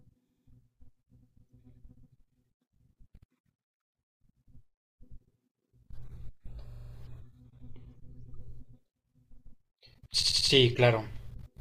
Sí, claro.